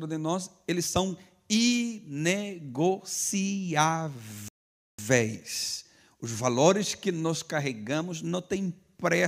de nós, eles são inegociáveis. Os valores que nós carregamos não têm